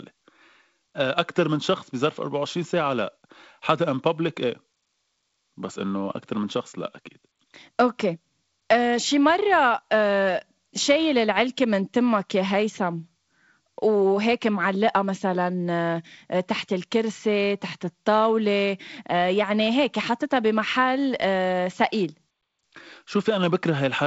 آه، اكثر من شخص بظرف 24 ساعه لا حدا ان بابليك ايه بس انه اكثر من شخص لا اكيد اوكي أه شي مره أه شايل العلكه من تمك يا هيثم وهيك معلقة مثلا آه، تحت الكرسي تحت الطاولة آه، يعني هيك حطتها بمحل آه، سئيل شوفي انا بكره هاي الحركه